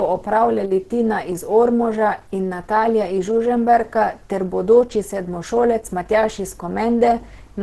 opravljali Tina iz Ormoža in Natalija iz Žužemberka ter bodoči sedmošolec Matjaž iz Komende,